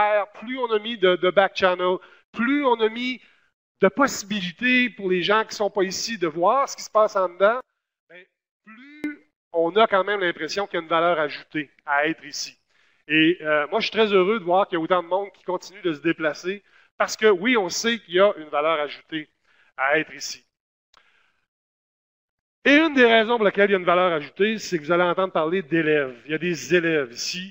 plus on a mis de, de back channel, plus on a mis de possibilités pour les gens qui ne sont pas ici de voir ce qui se passe en dedans, bien, plus on a quand même l'impression qu'il y a une valeur ajoutée à être ici. Et euh, moi, je suis très heureux de voir qu'il y a autant de monde qui continue de se déplacer parce que oui, on sait qu'il y a une valeur ajoutée à être ici. Et une des raisons pour lesquelles il y a une valeur ajoutée, c'est que vous allez entendre parler d'élèves. Il y a des élèves ici